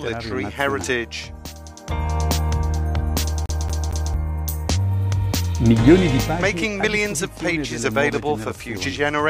literary heritage. Making millions of pages available for future